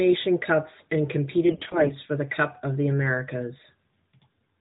Coronation Cups, and competed twice for the Cup of the Americas.